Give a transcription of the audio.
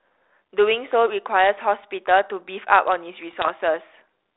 doing so requires hospital to beef up on its resources